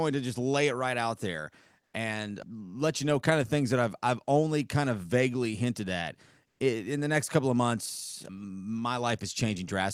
going to just lay it right out there and let you know kind of things that I've I've only kind of vaguely hinted at in the next couple of months, my life is changing drastically,